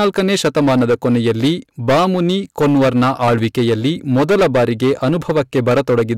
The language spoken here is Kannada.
ಹದಿನಾಲ್ಕನೇ ಶತಮಾನದ ಕೊನೆಯಲ್ಲಿ, ಬಾಮುನಿ ಕೊನ್ವರ್ನ ಆಳ್ವಿಕೆಯಲ್ಲಿ ಮೊದಲಬಾರಿಗೆ ಅನುಭವಕ್ಕೆ ಬರತೊಡಗಿದ